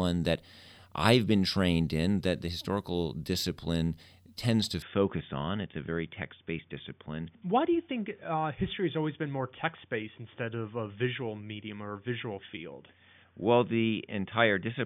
one that I've been trained in, that the historical discipline tends to focus on. It's a very text based discipline. Why do you think uh, history has always been more text based instead of a visual medium or a visual field? Well, the entire discipline